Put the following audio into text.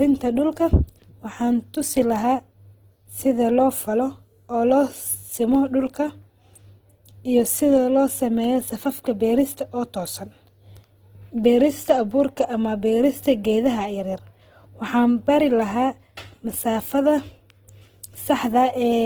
dulka, waxan tusi laha sitha lo falo oo lo simo dulka iyo sitha lo sameyo safafka berista oo tosan, berista aburka ama berista geedhaha yar yar waxan bari lahay masafadha saxda eh